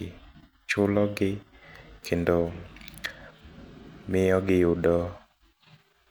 Chulogi kendo miyo giyudo